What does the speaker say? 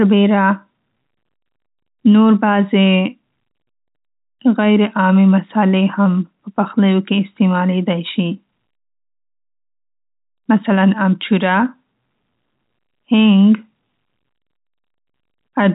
سربیره نور بعضې غیر عامې مصالحې په پخلیو کې استعمالیدای شيږ مثلا امچوره، هینګ،‌عجوین